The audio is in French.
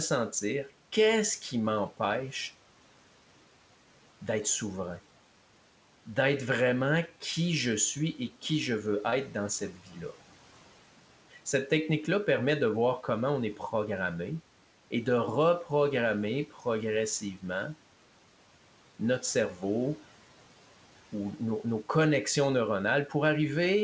ressentir qu'est-ce qui m'empêche d'être souverain, d'être vraiment qui je suis et qui je veux être dans cette vie-là. Cette technique-là permet de voir comment on est programmé et de reprogrammer progressivement notre cerveau, ou nos, connexions neuronales pour arriver